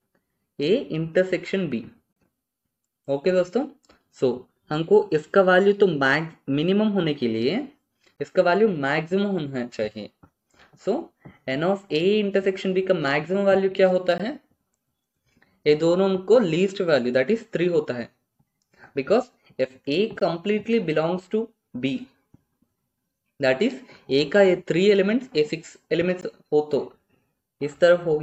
ए intersection B okay दोस्तों so so, हमको इसका वैल्यू तो मैक्स मिनिमम होने के लिए इसका वैल्यू मैक्सिमम होना चाहिए so N of A intersection B का मैक्सिमम वैल्यू क्या होता है ये दोनों को least value that is three होता है because if A completely belongs to B that is A का ये three elements A six elements हो तो इस तरफ हो